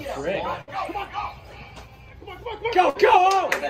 a trick! Come on, come on, Go, go!